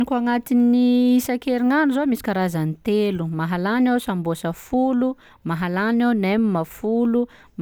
agnatiny isan-kerinandro zao misy karazany telo: mahalany aho sambôsa folo, mahalany aho nem folo,